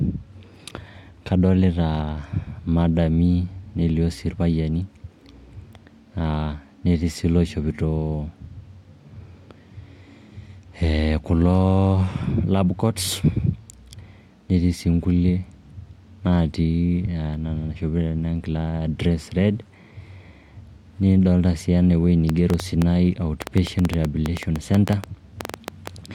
kadolita imadami nelio sii irpayiani netii sii iloishopito kulo lab coats netii sii nkulie natii enaa eshopita ena enkila e dress red. Nidolita sii enewuei nigero Sinai Outpatient Rehabilitation center.